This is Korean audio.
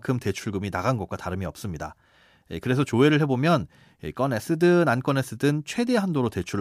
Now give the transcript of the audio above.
대출금이 나간 것과 다름이 없습니다. 예, 그래서 조회를 해보면 예, 꺼내 쓰든 안 꺼내 쓰든 최대 한도로 대출을